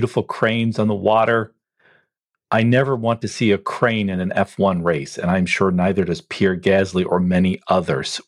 beautiful cranes on the water. I never want to see a crane in an F1 race, and I'm sure neither does Pierre Gasly or many others.